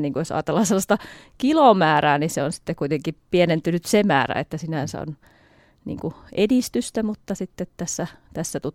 niin kuin jos ajatellaan sellaista kilomäärää, niin se on sitten kuitenkin pienentynyt se määrä, että sinänsä on niin kuin edistystä, mutta sitten tässä, tässä